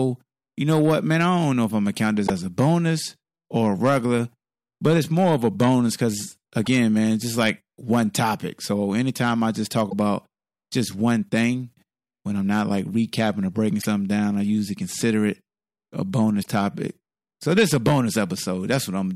You know what, man? I don't know if I'm going to count this as a bonus or a regular, but it's more of a bonus because, again, man, it's just like one topic. So anytime I just talk about just one thing, when I'm not like recapping or breaking something down, I usually consider it a bonus topic. So this is a bonus episode. That's what I'm